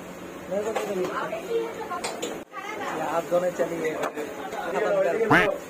आप दोनों चलिए